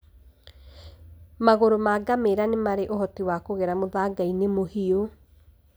Magũrũ ma ngamĩra nĩ marĩ ũhoti wa kũgera mũthanga-inĩ mũhiũ.